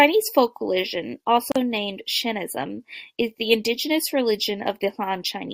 Chinese folk religion, also named Shenism, is the indigenous religion of the Han